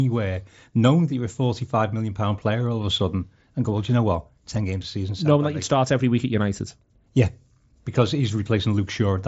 anywhere, knowing that you're a £45 million player all of a sudden, and go, well, do you know what? 10 games a season. No, that you start every week at United. Yeah, because he's replacing Luke Shaw at